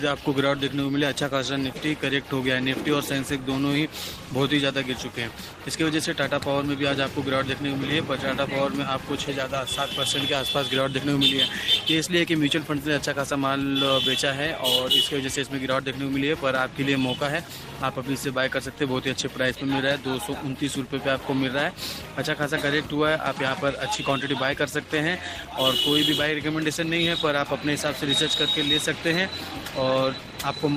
आपको गिरावट देखने को मिली अच्छा खासा निफ्टी करेक्ट हो गया है निफ्टी और सेंसेक्स दोनों ही बहुत ही ज़्यादा गिर चुके हैं इसकी वजह से टाटा पावर में भी आज आपको गिरावट देखने को मिली है पर टाटा पावर में आपको छः ज़्यादा सात परसेंट के आसपास गिरावट देखने को मिली है ये इसलिए कि म्यूचुअल फंड ने अच्छा खासा माल बेचा है और इसकी वजह से इसमें गिरावट देखने को मिली है पर आपके लिए मौका है आप अभी इसे बाय कर सकते हैं बहुत ही अच्छे प्राइस पर मिल रहा है दो सौ उनतीस रुपये पर आपको मिल रहा है अच्छा खासा करेक्ट हुआ है आप यहाँ पर अच्छी क्वान्टिटी बाय कर सकते हैं और कोई भी बाई रिकमेंडेशन नहीं है पर आप अपने हिसाब हिसाब से रिसर्च करके ले सकते हैं और आपको